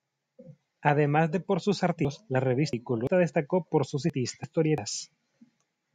Además de por sus artículos, la revista destacó por sus historietistas.